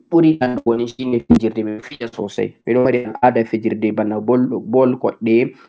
ɓuri anndugo ni shine fijirde ɓe ɗo fija soosay, ɓe ɗo mari al'aada fijirde bana ball koɗɗe,